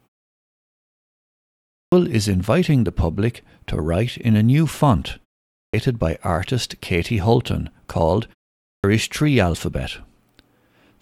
Visual is inviting the public to write in a new font created by artist Katie Holten called Irish Tree Alphabet.